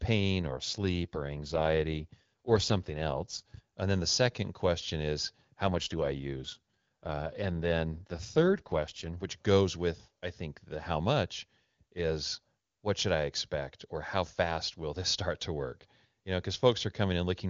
pain or sleep or anxiety or something else? And then the second question is, how much do I use? Uh, and then the third question, which goes with, I think, the how much, is what should I expect or how fast will this start to work? You know, because folks are coming in looking